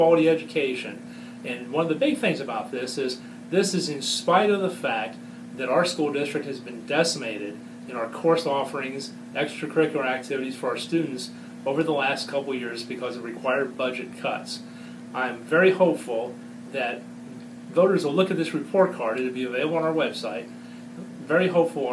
quality education. And one of the big things about this is this is in spite of the fact that our school district has been decimated in our course offerings, extracurricular activities for our students over the last couple years because of required budget cuts. I'm very hopeful that voters will look at this report card, it'll be available on our website. Very hopeful